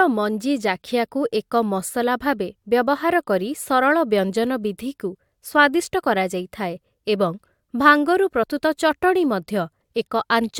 ମଞ୍ଜି ଜାଖିଆକୁ ଏକ ମସଲା ଭାବେ ବ୍ୟବହାର କରି ସରଳ ବ୍ୟଞ୍ଜନ ବିଧିକୁ ସ୍ୱାଦିଷ୍ଟ କରାଯାଇଥାଏ, ଏବଂ ଭାଙ୍ଗରୁ ପ୍ରସ୍ତୁତ ଚଟଣୀ ମଧ୍ୟ ଏକ